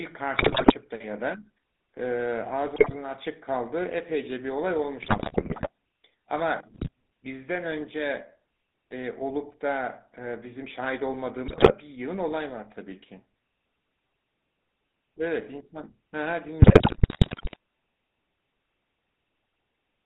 ilk karşılaşıp da ya da e, ağzımızın açık kaldığı epeyce bir olay olmuş aslında. Ama bizden önce e, olup da e, bizim şahit olmadığımızda bir yığın olay var tabii ki. Evet, insan. Ha, ha, dinliyorum.